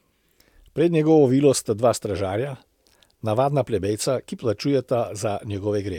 Pred njegovo vilo sta dva stražarja, navadna plebejca, ki plačujeta za njegove